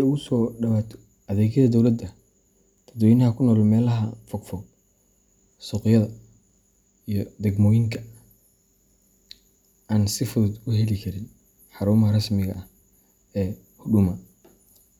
ugu soo dhowaato adeegyada dowladda dadweynaha ku nool meelaha fogfog, suuqyada, iyo degmooyinka aan si fudud u heli karin xarumaha rasmiga ah ee Huduma.